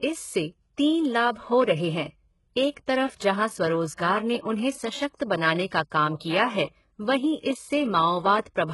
इससे तीन लाभ हो रहे हैं, एक तरफ जहाँ स्वरोजगार ने उन्हें सशक्त बनाने का काम किया है वहीं इससे माओवाद